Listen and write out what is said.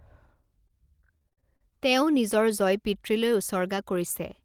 তেওঁ নিজৰ জয় পিতৃলৈ উচৰ্গা কৰিছে।